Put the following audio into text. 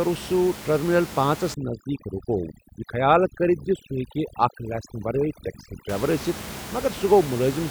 سُہ ٹرمینل پانٛژس نزدیٖک رُکٲو، یہِ خیال کٔرتھ زِ سُہ ہیکہِ اکھ لاسنہِ ورٲے ٹیکسی ڈرائیور أسِتھ، مگر سُہ گوٚو مُلٲزِم